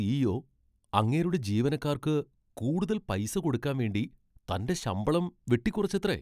CEO. അങ്ങേരുടെ ജീവനക്കാർക്ക് കൂടുതൽ പൈസ കൊടുക്കാൻ വേണ്ടി തന്റെ ശമ്പളം വെട്ടിക്കുറച്ചത്രേ!